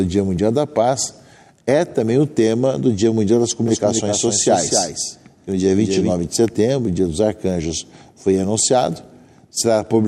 Dia Mundial da Paz, é também o tema do Dia Mundial das Comunicações Sociais, que no dia 29 de setembro, Dia dos Arcanjos, foi anunciado. Será